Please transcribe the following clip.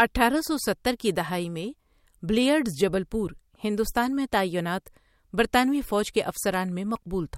اٹھارہ سو ستر کی دہائی میں، بلیئرڈز جبل پور، ہندوستان میں تعینات برطانوی فوج کے افسران میں مقبول تھا